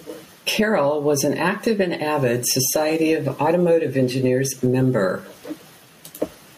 Carroll was an active and avid Society of Automotive Engineers member.